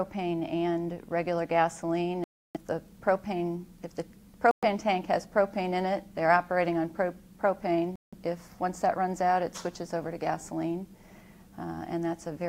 propane and regular gasoline. If the propane, if the propane tank has propane in it, they're operating on pro propane. If once that runs out, it switches over to gasoline. Uh, and that's a very